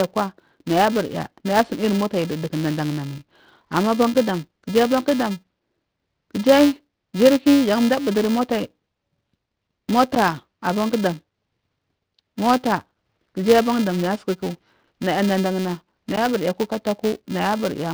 alikwa naya aburya naya asun iri mota yidudu kumai ama banku dam kujiyi jirki dam jan du mdu abu duri mota abakudam mota kujiyi bankudam jangu sukuku naya dandadi iviri burya aku kataku burya